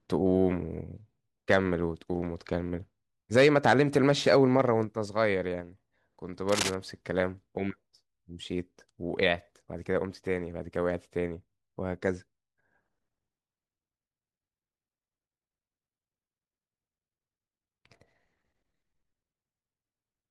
تقوم وتكمل وتقوم وتكمل زي ما اتعلمت المشي اول مره وانت صغير يعني كنت برضو نفس الكلام قمت مشيت وقعت بعد كده قمت تاني بعد كده وقعت تاني وهكذا